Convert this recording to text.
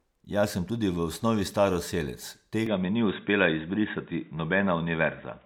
Jaz sem tudi v osnovi staroselec, tega mi ni uspela izbrisati nobena univerza.